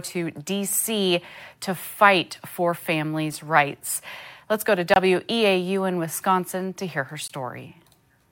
to D.C. to fight for families' rights. Let's go to WEAU in Wisconsin to hear her story